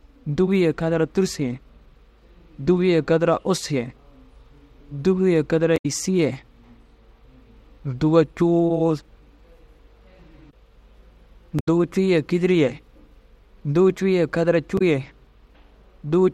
dûbu ye kadara tûrusu ye, dûbu ye kadara ussu ye, dûbu ye kadara yîsii ye, duwa cûu. Dûu cûu ye kîdiri ye, dûu cûu ye kadara cûu ye, dûu